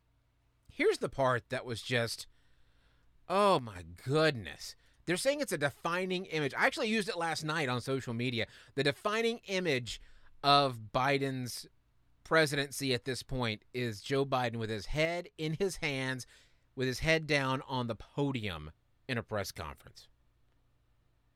here's the part that was just, oh my goodness. They're saying it's a defining image. I actually used it last night on social media. The defining image of Biden's presidency at this point is Joe Biden with his head in his hands, with his head down on the podium in a press conference.